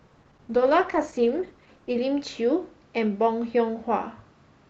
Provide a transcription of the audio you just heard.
Dollah Kassim Elim Chew and Bong Hiong Hwa